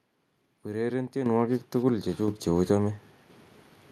ureren tienwogik tugul chechug cheochome